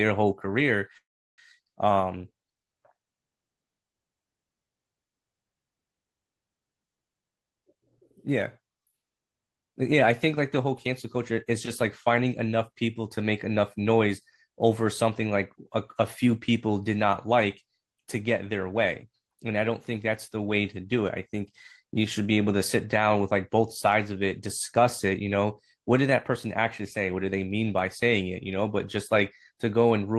their whole career um Yeah. Yeah, I think like the whole cancel culture is just like finding enough people to make enough noise over something like a, a few people did not like to get their way. And I don't think that's the way to do it. I think you should be able to sit down with like both sides of it, discuss it, you know, what did that person actually say? What do they mean by saying it, you know? But just like to go and